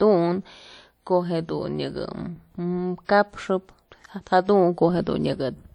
jedun ko'o jedun nyëkë kapxëp jadun ko'o jedun nyaka